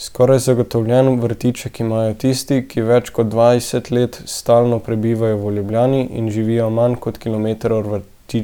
Skoraj zagotovljen vrtiček imajo tisti, ki več kot dvajset let stalno prebivajo v Ljubljani in živijo manj kot kilometer od